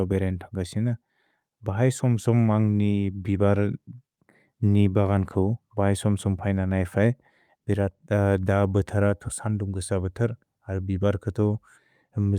बेरैन् तन्ग सिन। भहै सोम् सोम् अ नि बिबर् नि बगन् कौ, बहै सोम् सोम् पैन नै फै। भेर द बतर त्सन्दुन्गु स बतर्, अर् बिबर्क तु